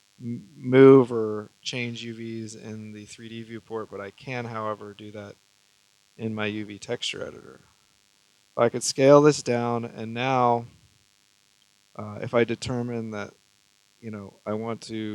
move or change UVs in the 3D viewport, but I can, however, do that in my UV texture editor. I could scale this down, and now uh, if I determine that, you know, I want to